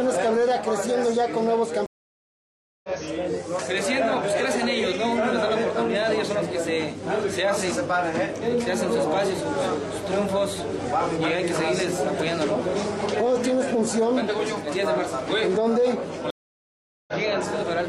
Cabrera creciendo ya con nuevos Creciendo, pues crecen ellos, ¿no? Uno les da la oportunidad, ellos son los que se, se hacen, se hacen su espacio, sus, triunfos, y hay que seguirles apoyando, ¿Cuándo tienes función? El 10 de marzo. ¿En dónde? Con aquí eh,